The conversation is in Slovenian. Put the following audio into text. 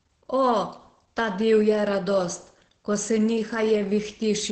O, ta divja radost, ko se nihaje vihtiš